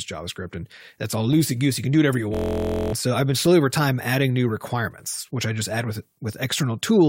JavaScript, and that's all loosey goosey. You can do whatever you want, so I've been slowly over time adding new requirements, which I just add with with external tools